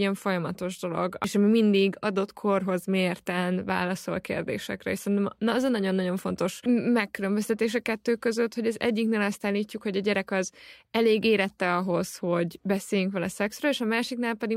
ilyen folyamatos dolog, és ami mindig adott korhoz mérten válaszol kérdésekre, és szerintem na, az a nagyon-nagyon fontos megkülönböztetés a kettő között, hogy az egyiknél azt állítjuk, hogy a gyerek az elég érette ahhoz, hogy beszéljünk vele szexről, és a másiknál pedig